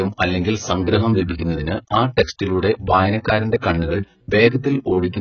അല്ലെങ്കിൽ സംഗ്രഹം ലഭിക്കുന്നതിന് ആ ടെക്സ്റ്റിലൂടെ വായനക്കാരന്റെ കണ്ണുകൾ വേഗത്തിൽ ഓടിക്കുന്ന